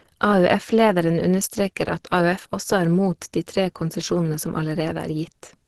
AUF-lederen understreker at AUF også er mot de tre konsesjonene som allerede er gitt.